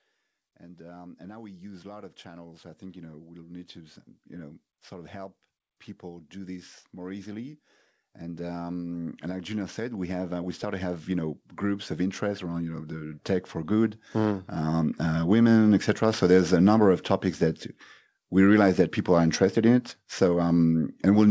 And, um, and now we use a lot of channels. I think, you know, we'll need to, you know, sort of help people do this more easily. And, um, and like Juno said, we have, uh, we started to have, you know, groups of interest around, you know, the tech for good, mm. um, uh, women, etc. So there's a number of topics that we realize that people are interested in it. So, um, and we'll